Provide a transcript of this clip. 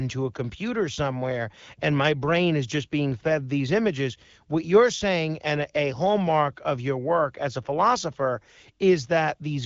a computer somewhere and my brain is just being fed these images, what you're saying and a hallmark of your work as a philosopher is that these